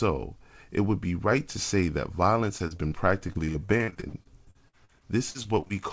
so, it would be right to say that violence has been practically abandoned. This is what we